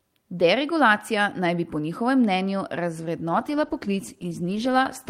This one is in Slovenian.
Deregulacija naj bi po njihovem mnenju razvrednotila poklic in znižala